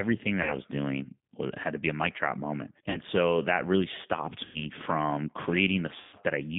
everything that was doing it had to be a mic drop moment. And so that really stopped from creating the stuff that I